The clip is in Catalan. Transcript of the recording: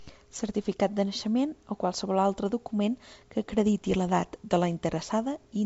Certificat de naixement o qualsevol altre document que acrediti l'edat de la interessada i